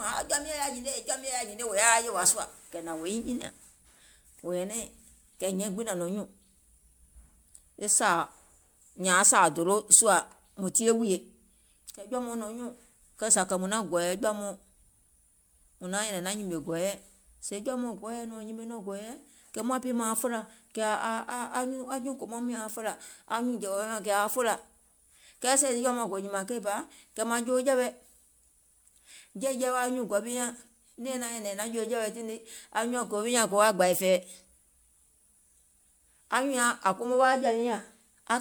aa jɔ̀ȧ miɔ̀ŋ yaȧ hinie, jɔ̀ȧ miɔ̀ŋ yaȧ hinie wò yaȧ yèwȧ sùȧ, kɛ̀ wò hnȧŋ wòiŋ nyɛ̀nɛ̀ŋ wò nyɛ̀nɛìŋ, kɛ̀ nyɛ̀iŋ gbiŋ nȧŋ nɔ̀ŋ nyùùŋ, nyȧȧŋ sàà, e sȧȧ dolo sùȧ mùŋ tìe wùìyè, sèè jɔ̀ȧ mɔɔ̀ŋ nɔ̀ŋ nyùùŋ kɛɛ zà mùŋ naŋ gɔ̀ɔ̀yɛ̀ jɔ̀ȧ mɔɔ̀ŋ, mùŋ nauŋ nyɛ̀nɛ̀ŋ wò naŋ nyìmè gɔ̀ɔ̀yɛ, sèè jɔ̀ȧ mɔɔ̀ŋ gɔɔyɛ̀ nɔŋ nyime nɔŋ gɔ̀ɔ̀yɛ, kɛ̀ muȧŋ bi mȧaŋ fòlȧ, kɛ̀ aa nyuùŋ kòmauŋ nyȧŋ aa fòlȧ, kɛɛ sèè jɔ̀ȧ mɔɔ̀ŋ gò nyìmȧŋ keì bà, kɛ̀ mȧŋ jòò jɛ̀wɛ̀, jɛɛ̀jɛɛ̀ wa nyuùŋ gɔu wi nyȧŋ nɛ̀ɛŋ naŋ nyɛ̀nɛ̀ŋ naŋ jòò jɛ̀wɛ̀ɛ tiŋ nii, anyuùŋ kòmaŋ wi nyȧŋ gò wa gbàì fɛ̀ɛ̀, anyùùŋ ȧŋ komo wa aŋ jɔ̀ȧ nyiŋ nyȧŋ, aŋ